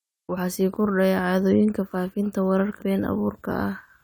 Waxaa sii kordhaya caadooyinka faafinta wararka been abuurka ah.